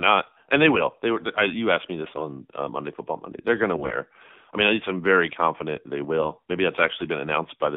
not? And they will. They were. I, you asked me this on uh, Monday Football Monday. They're going to wear. I mean, at least I'm very confident they will. Maybe that's actually been announced by the